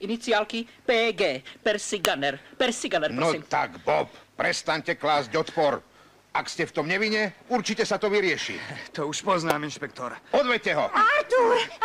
iniciálky PG. Persi Gunner. Persi Gunner, no prosím. No tak, Bob, prestaňte klásť odpor. Ak ste v tom nevine, určite sa to vyrieši. To už poznám, inšpektor. Odvete ho! Artur!